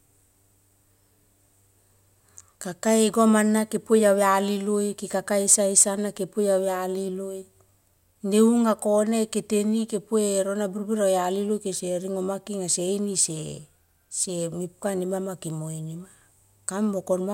Kaka e gom ana ke poi au yali loi ne u nga kone ike teni ike poi e rona birbir au yali loi se ini se mepka nema ma ke mo ini ma, kamui mo kon